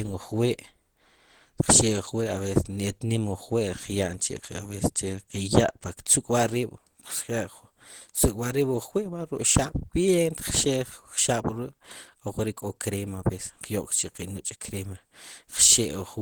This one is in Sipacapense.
wuq wi', qxe' wuq wi' a veces et nim wuq wi' qya'n a veces chi che qui y'a rech ttz'uk'wa rib', qxe' tsuk'a rib' wuq wi' va, reuk' xab' bien tqxe' xab' re', ajk'ori' k'o crema pues qyok chi qii nuch' crema qxe'